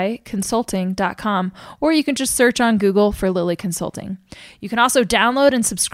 consulting.com, or you can just search on Google for Lilley Consulting. You can also download and subscribe